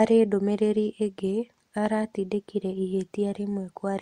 Harĩ ndũmĩrĩri ĩngĩ, aratindĩkire ihĩtia rĩmwe kwa